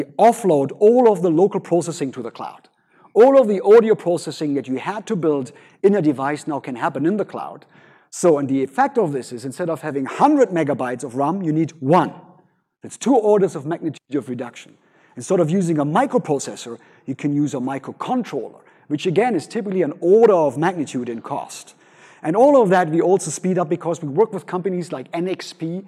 offload all of the local processing to the cloud. All of the audio processing that you had to build in a device now can happen in the cloud. So, and the effect of this is instead of having 100 megabytes of RAM, you need one. That's two orders of magnitude of reduction. Instead of using a microprocessor, you can use a microcontroller, which again is typically an order of magnitude in cost. And all of that we also speed up because we work with companies like NXP